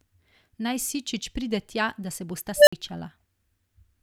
Naj Sičič pride tja, da se bosta srečala.